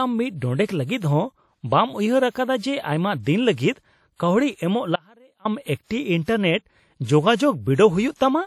ᱟᱢ ᱢᱤᱫ ᱰᱚᱸᱰᱮᱠ ᱞᱟᱹᱜᱤᱫ ᱦᱚᱸ ᱵᱟᱢ ᱩᱭᱦᱟᱹᱨ ᱟᱠᱟᱫᱟ ᱡᱮ ᱟᱭᱢᱟ ᱫᱤᱱ ᱞᱟᱹᱜᱤᱫ ᱠᱟᱹᱣᱰᱤ ᱮᱢᱚᱜ ᱟᱢ ᱮᱠᱴᱤ ᱤᱱᱴᱟᱨᱱᱮᱴ ᱡᱳᱜᱟᱡᱳᱜ ᱵᱤᱰᱟᱹᱣ ᱦᱩᱭᱩᱜᱼᱟ ᱛᱟᱢᱟ